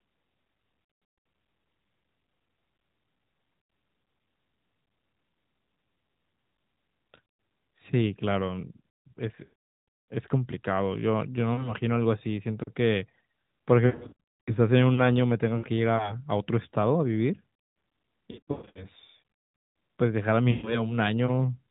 Sí, claro, es, es complicado, yo, yo no imagino algo así, siento que, por ejemplo, quizás en un año me tengo que ir a, a otro estado a vivir y pues, pues dejar a mi un año,